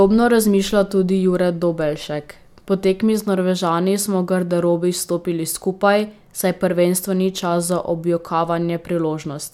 Podobno razmišlja tudi Jure Dobelšek: 'Po tekmi z Norvežani smo v garderobi stopili skupaj, saj prvenstvo ni čas za objokavanje priložnosti.